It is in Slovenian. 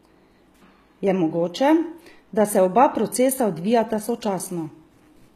Je mogoče, da se oba procesa odvijata sočasno?